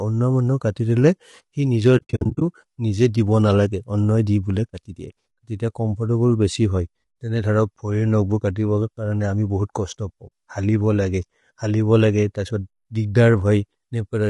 अन्नम् मनुये खतिदिए ले हि निजोर् थियन्तु, निजेर् जिबोन् अलगे, अन्नम् जिबुले खतिदिए। जित चोम्फोर्तब्ले बेसि होइ। जने थर फोए नुक्बो खतिब परने अमि बहुत् कोस्तब् हो, हलि बोल् अगे। हलि। बोल् अगे, तसो दिग्दर् भोइ। नेपररे